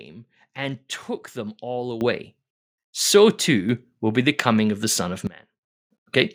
came and took them all away. So too will be the coming of the Son of Man. Okay,